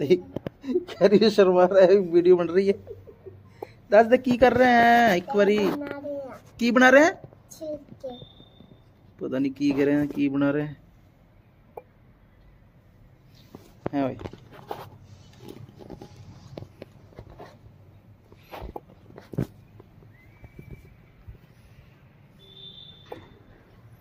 कह शर्मा रहा है वीडियो बन रही है दस दे की कर रहे हैं एक बारी की बना रहे हैं पता नहीं की कर रहे हैं की बना रहे हैं है भाई